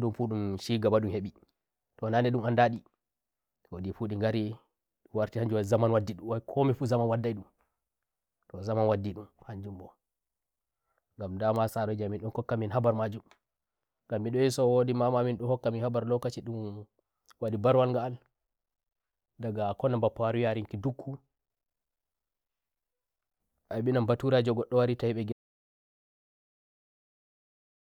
ndun fu ndun cigaba ndun hebito nane ndun andadito ndifu ndi ngari warti hanjun won zaman waddi dumwai komi fu zaman waddai dumto zaman waddi ndum hanjumbongam dama saroji am ndon hokkai min habar majumgan midon hiso wodi mama amin ndon hokka min habar lokaci ndum wadi baruwal nga'aldaga konan bapparu yaruki dukkua mbi non baturejo goddo wari tau mbe habarnyandere